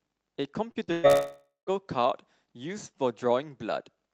a computerised cart used for drawing blood